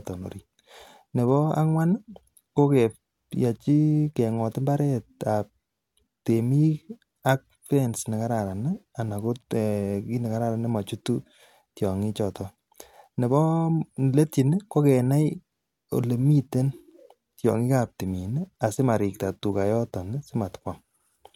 yoton, nebo angwan ko keng'ot mbaretab temik ak fence nekararan ne kit nekararan nemochutu tiong'ichoton, neletyin ii kokenai olemiten tiong'ikab timin asimariktaa tugaa yoton asimatkwam.